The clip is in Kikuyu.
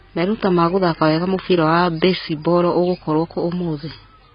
meruta ma guthaka wega mũbira wa mbĩcimboro megũkorwo kũ ũmũthĩ